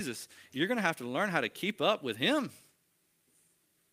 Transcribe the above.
Jesus, you're going to have to learn how to keep up with him.